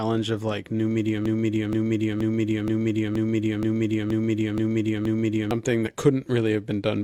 challenge of like new mediums something that couldn't really have been done